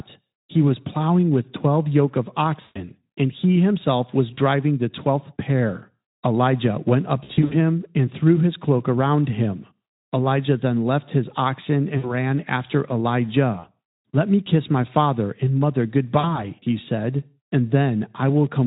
he was plowing with 12 yoke of oxen, and he himself was driving the 12th pair. Elijah went up to him and threw his cloak around him. Elisha then left his oxen and ran after Elijah. Let me kiss my father and mother goodbye, he said, and then I will come